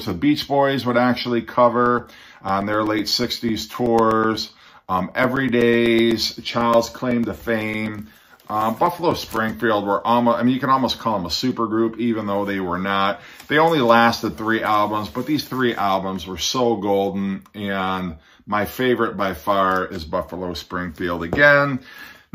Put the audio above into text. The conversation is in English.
the Beach Boys would actually cover on their late 60s tours um, Everyday's, Child's Claim to Fame, um, Buffalo Springfield were almost, I mean, you can almost call them a supergroup, even though they were not. They only lasted three albums, but these three albums were so golden. And my favorite by far is Buffalo Springfield again.